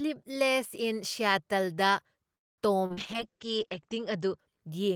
ꯁ꯭ꯂꯤꯞꯂꯦꯁ in Seattle ꯗ Tom ꯍꯦꯡ꯭ꯛꯀꯤ acting ꯑꯗꯨ